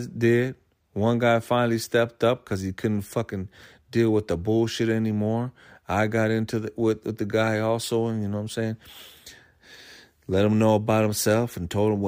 did. One guy finally stepped up because he couldn't fucking deal with the bullshit anymore. I got into the, with, with the guy also, and you know what I'm saying? Let him know about himself and told him